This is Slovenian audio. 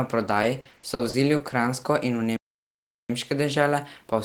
prodaji, so vozili v Kranjsko in v nemške dežele pa